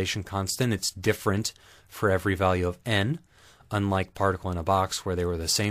constant. It's different for every value of n. Unlike particle in a box where they were the same